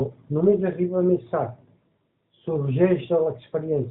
només arriba més tard; sorgeix de l'experiència.